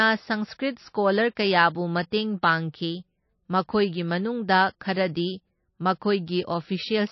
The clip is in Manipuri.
ꯁꯪꯁꯀ꯭ꯔꯤꯠ ꯁ꯭ꯀꯣꯂꯔ ꯀꯌꯥꯕꯨ ꯃꯇꯦꯡ ꯄꯥꯡꯈꯤ, ꯃꯈꯣꯏꯒꯤ ꯃꯅꯨꯡꯗ ꯈꯔꯗꯤ ꯃꯈꯣꯏꯒꯤ ꯑꯣꯐꯤꯁ꯭ꯌꯦꯜꯁꯤꯡꯅꯤ꯫